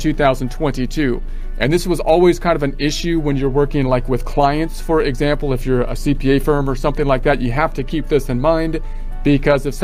2022. And this was always kind of an issue when you're working like with clients, for example, if you're a CPA firm or something like that, you have to keep this in mind because if